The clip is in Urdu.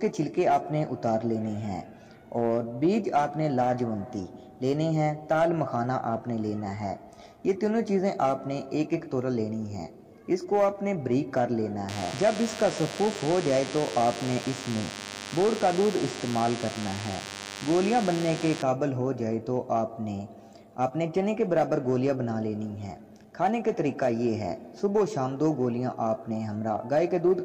کے چھلکے آپ نے اتار لینے ہیں اور بیج آپ نے لاجوتی لینے ہیں تال مخانہ آپ نے لینا ہے یہ تینوں چیزیں آپ نے ایک ایک طور لینی ہیں اس کو آپ نے بریک کر لینا ہے جب اس کا صفوف ہو جائے تو آپ نے اس میں بور کا دودھ استعمال کرنا ہے گولیاں بننے کے قابل ہو جائے تو آپ نے اپنے چنے کے برابر گولیاں بنا لینی ہیں کھانے کا طریقہ یہ ہے صبح و شام دو گولیاں آپ نے ہمراہ گائے کے دودھ